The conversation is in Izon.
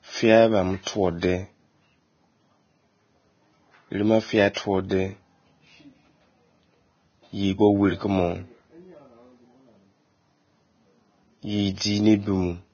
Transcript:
fia anu tuo deh, aema fia tuo deh yai kpo were kumor a yei di no bo-mor,